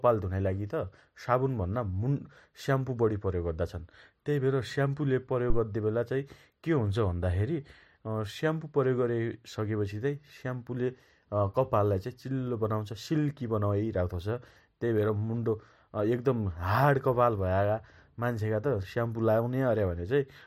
कप्पाल धुनाइ लागि त साबुन भन्ना मुन् स्याम्पु बढी प्रयोग अद्दा छन् । तेइ भएर स्याम्पुले प्रयोग अद्देबेला चाइ के हुन्छ भन्दाखेरी अँ स्याम्पु प्रयोग अरिसकेपछि चाइ स्याम्पुले अँ कप्पाललाई चिल्लो बनाउँछ । सिल्की बनाइ राख्तोछ । तेइ भएर मुन्टो अँ एकदम हार्ड् कपाल भया मान्छेका त स्याम्पु लाउने अरे भने